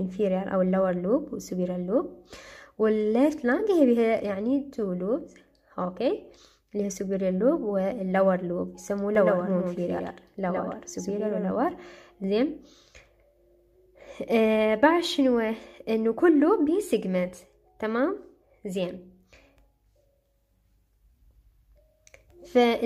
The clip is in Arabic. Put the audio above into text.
والانفيريار او اللور لوب والسوبيريار لوب والليفت لانج هي بها يعني تو لوب اوكي اللي هي سوبيريار لوب واللور لوب يسموه لور مو انفيريار لور سوبيريار ولور زين آه بعد شنو انه كله سيجمنت تمام زين فإن